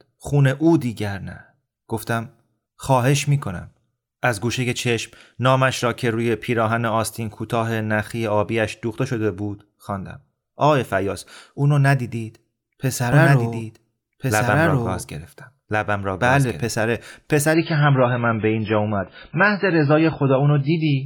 خون او دیگر نه گفتم خواهش میکنم از گوشه چشم نامش را که روی پیراهن آستین کوتاه نخی آبیش دوخته شده بود خواندم آقای فیاس اونو ندیدید پسره رو لبم را گاز گرفتم بله پسره پسری که همراه من به اینجا اومد محض رضای خدا اونو دیدی